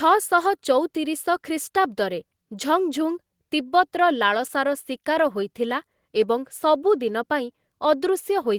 ଛଅଶହ ଚଉତିରିଶ ଖ୍ରୀଷ୍ଟାବ୍ଦରେ 'ଝଙ୍ଗ୍‌ଝୁଙ୍ଗ୍‌' ତିବ୍ବତ୍‌ର ଲାଳସାର ଶିକାର ହୋଇଥିଲା ଏବଂ ସବୁଦିନ ପାଇଁ ଅଦୃଶ୍ୟ